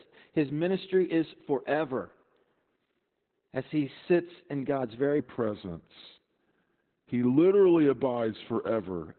His ministry is forever. As he sits in God's very presence, he literally abides forever